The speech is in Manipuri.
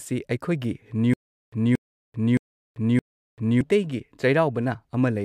ꯑꯩꯈꯣꯏꯒꯤ ꯅ꯭ꯌꯨ ꯃꯩꯇꯩꯒꯤ ꯆꯩꯔꯥꯎꯕꯅ ꯑꯃ